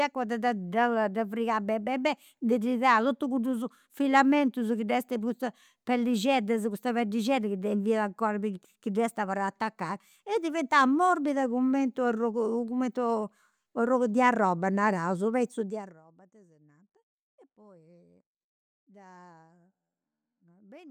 poita dda dda dda frigà beni beni beni, ddi ndi tirà totu cuddus filamentus chi d'est custa pellixeddas, cudda peddixedda chi teniat 'ncora chi abarrada atacada. E diventat morbida cumenti una u' arrogu de arroba, naraus, u' pezzu de arroba, tesinanta. E poi dda